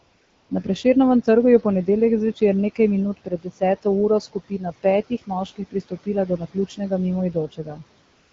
Na Prešernovem trgu je v ponedeljek zvečer, nekaj minut pred deseto uro, skupina petih moških pristopila do naključnega mimoidočega.